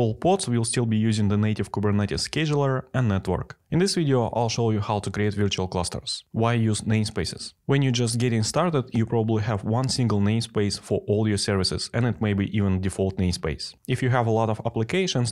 pods will still be using the native Kubernetes scheduler and network. In this video, I'll show you how to create virtual clusters. Why use namespaces? When you're just getting started, you probably have one single namespace for all your services, and it may be even default namespace. If you have a lot of applications